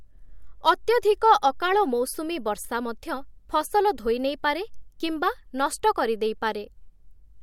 ଅତ୍ୟଧିକ ଅକାଳ ମୌସୁମୀ ବର୍ଷା ମଧ୍ୟ ଫସଲ ଧୋଇ ନେଇପାରେ କିମ୍ବା ନଷ୍ଟ କରିଦେଇପାରେ ।